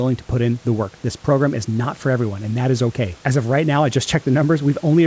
willing to put in the work. This program is not for everyone, and that is okay. As of right now, I just checked the numbers. We've only